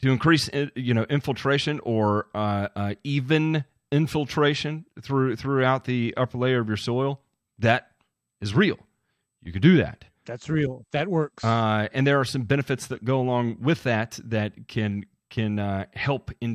to increase uh, you know infiltration or uh, uh, even infiltration through throughout the upper layer of your soil, that is real. You can do that. That's real. That works. Uh, and there are some benefits that go along with that that can can uh, help in